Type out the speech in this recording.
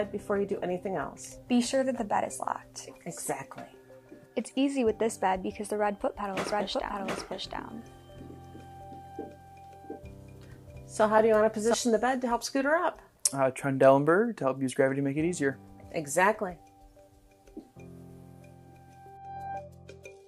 before you do anything else? Be sure that the bed is locked. Exactly. It's easy with this bed because the red foot pedal is pushed down. So how do you want to position the bed to help Scooter up? Uh, Trendelenburg to help use gravity to make it easier. Exactly.